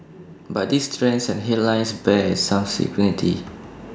but these trends and headlines bear some scrutiny